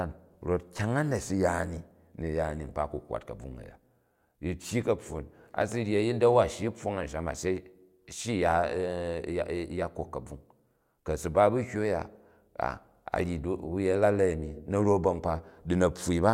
rot kyang a na̱ si ya ni, na̱ ya ni nkpa ku kwwal kabvung ka ni tyyi ka̱pfun a̱ si ryi a̱yin chi a̱ shyi u pfong amsham asa a̱ shyi u ya kok ka̱bvung. Ku a̱ si ba bu hywu a̱ya, a ryi kunyel a̱lale ani na̱ ro ba̱ nkoa, di na̱ pfwui ba,